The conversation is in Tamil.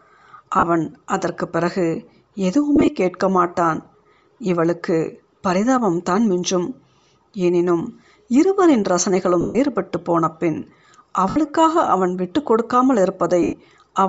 அவன் அதற்கு பிறகு எதுவுமே கேட்க மாட்டான் இவளுக்கு பரிதாபம் தான் மிஞ்சும் எனினும் இருவரின் ரசனைகளும் வேறுபட்டு போன பின் அவளுக்காக அவன் விட்டு கொடுக்காமல் இருப்பதை